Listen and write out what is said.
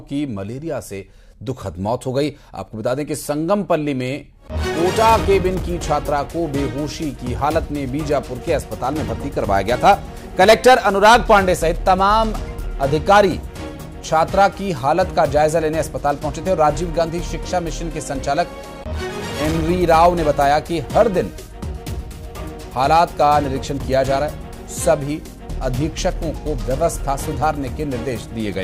की मलेरिया से दुखद मौत हो गई आपको बता दें कि संगमपल्ली में कोटा केबिन की छात्रा को बेहोशी की हालत में बीजापुर के अस्पताल में भर्ती करवाया गया था कलेक्टर अनुराग पांडे सहित तमाम अधिकारी छात्रा की हालत का जायजा लेने अस्पताल पहुंचे थे और राजीव गांधी शिक्षा मिशन के संचालक एम वी राव ने बताया कि हर दिन हालात का निरीक्षण किया जा रहा है सभी अधीक्षकों को व्यवस्था सुधारने के निर्देश दिए गए